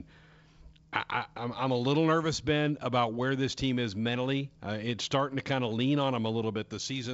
I, am a little nervous, Ben, about where this team is mentally. Uh, it's starting to kind of lean on them a little bit. The season's